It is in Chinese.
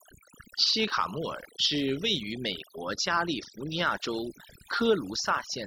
西卡莫尔是位于美国加利福尼亚州科卢萨县